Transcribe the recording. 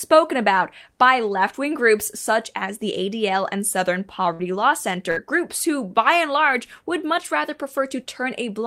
spoken about by left wing groups such as the ADL and Southern Poverty Law Center, groups who, by and large, would much rather prefer to turn a